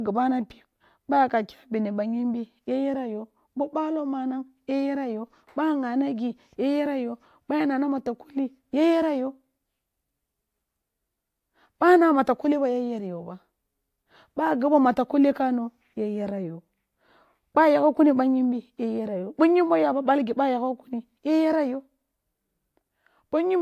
gibana pip, bay agha kya bini ba yimbi, ya year yo, bo balo manany ya year wo, boy a ghana gi ya year yo, bay a nana mata kulli ya year y oba ga na mata kulli ka no ya year yo, ba yagho kuni ba yumbi ya year yo, bo yimbo yaba balgi ba yagho kuni ya year y obo yimbo